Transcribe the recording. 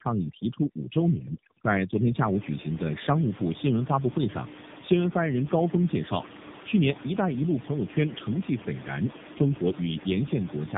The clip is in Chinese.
倡议提出五周年，在昨天下午举行的商务部新闻发布会上，新闻发言人高峰介绍，去年“一带一路”朋友圈成绩斐然，中国与沿线国家